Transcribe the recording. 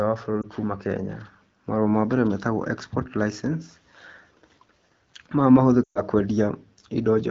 wa bũrũri kuuma Kenya: Marũa ma mbere meetagwo export license. Maya mahũthĩkaga kũendia indo nja